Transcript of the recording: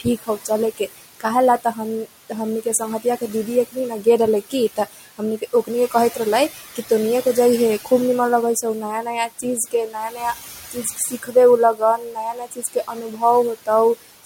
ठिक हउ चलेके काहेला हमनीके संघियता के दिदी यकनी न गेलरलै त की त हमनी ओकनीके कहैतरहलै की तोनी योके जैहे खुब निमन लगैसउ नयाँ नयाँ चीज के नयाँ नयाँ चिज सिखबे उ लगन नयाँ नयाँ चीज के अनुभव होतौ